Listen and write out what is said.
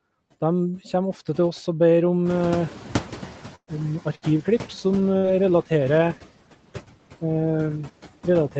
Dem kjem ofte til oss og ber om om arkivklipp som relatere relaterer